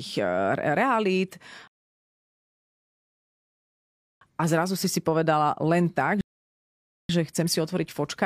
e, realít a zrazu si si povedala len tak, že chcem si otvoriť fočkáreň,